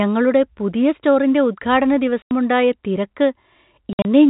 ഞങ്ങളുടെ പുതിയ സ്റ്റോറിന്‍റെ ഉദ്ഘാടന ദിവസം ഉണ്ടായ തിരക്ക് എന്നെ